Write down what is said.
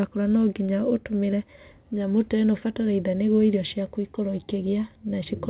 ũrakora no nginya ũtũmĩre nyamũ ta ĩno bataraitha nĩguo irio ciaku ikorwo ĩkĩgĩa na cikorwo